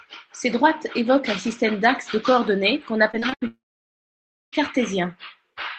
Ces droites évoquent un système d'axes de coordonnées qu'on appellera plus cartésien.